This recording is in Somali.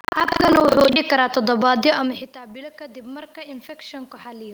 Habkani wuxuu dhici karaa toddobaadyo ama xitaa bilo ka dib marka infekshanku xalliyo.